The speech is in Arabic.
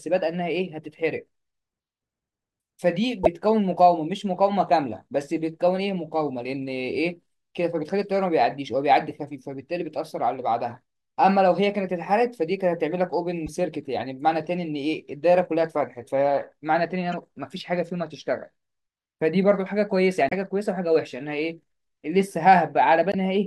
بادئه انها ايه هتتحرق فدي بتكون مقاومه مش مقاومه كامله بس بتكون ايه مقاومه لان ايه كده فبتخلي الطياره ما بيعديش هو بيعدي خفيف فبالتالي بتاثر على اللي بعدها اما لو هي كانت اتحرقت فدي كانت هتعمل لك اوبن سيركت يعني بمعنى تاني ان ايه الدايره كلها اتفتحت فمعنى تاني ان ما فيش حاجه فيهم هتشتغل فدي برضو حاجه كويسه يعني حاجه كويسه وحاجه وحشه انها ايه لسه ههب على بدء انها ايه